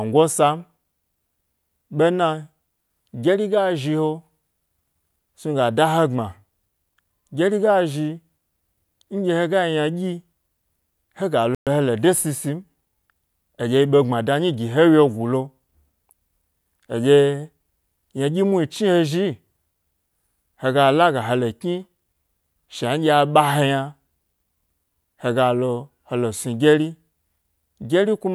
mango sam, ɓena, gyeri ga zhi he snu ga da he gbma gyeri ga zhi nɗye hega yi ynaɗyi hega, lo helo de sisi m eɗye yi ɓe gbmada nyi gi he e wyegu lo eɗye ynaɗyi muhni chni he zhi hega laga hele kni shna nɗye a ɓa ye he, yna hega lo helo snu gyeri, gyeri kima